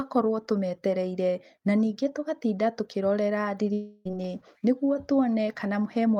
tũgakorwo tũmetereire, na ningĩ tũgatinda tũkĩrorera ndirica-inĩ, nĩguo tuone kana he